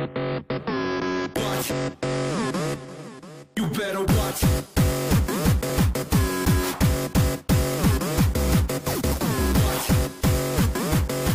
Watch. You better watch. Watch. Watch.